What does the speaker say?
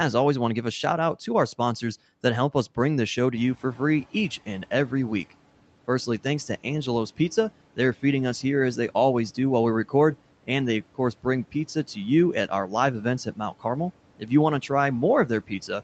as always, I want to give a shout out to our sponsors that help us bring the show to you for free each and every week. Firstly, thanks to Angelo's Pizza. They're feeding us here as they always do while we record, and they, of course, bring pizza to you at our live events at Mount Carmel. If you want to try more of their pizza